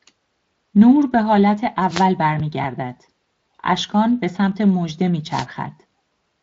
نور به حالت اول برمیگردد. اشکان به سمت مژده میچرخد